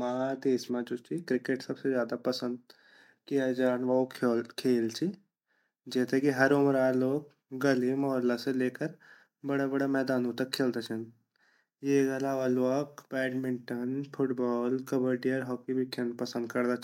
देश मा जू ची क्रिकेट सबसे पसंद किया जांड वालू खेल ची जेते हर उम्रा लोग गली मोहल्ला से लेकर बड़ा-बड़ा मैदानु मा खेल्दा छिन येगा आलावा लोग बैडमिंटन फुटबॉल कब्बडी अर हॉकी भी खेन पसंद करदा